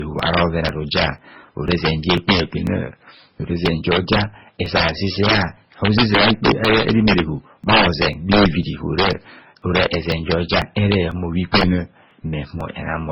ara bhoven aruja. Ora ezen jekpegha kpegha or ezen jo ja ezazizizra ozizira a'rimerebub bha hoze, bhaiviri ora, ora ezen joja ere humor bhikpengha mme humor ena